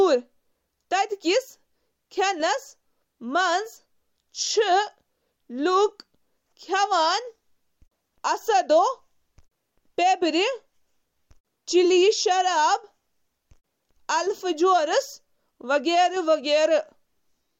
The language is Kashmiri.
تہٕ سبزی سٲری چھِ واریاہ زیادٕ آسان۔ یہٕ کھین چُھ روایتی ہسپانوی کھیٛن، چلی ہنٛد مقأمی ثقافت تہٕ مقٲمی اجزاء کہ امتزاج سۭتۍ پٔدٕ گژان تہٕ یہٕ چُھ جرمن، اطالوی تہٕ فرانسیسی کھیٛن سۭتۍ متٲثر۔